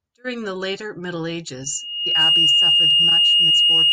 During the later Middle Ages, the abbey suffered much misfortune.